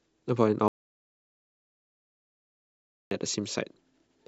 about an hour at the same site